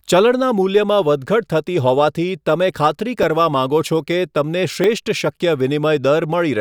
ચલણના મૂલ્યમાં વધઘટ થતી હોવાથી, તમે ખાતરી કરવા માગો છો કે તમને શ્રેષ્ઠ શક્ય વિનિમય દર મળી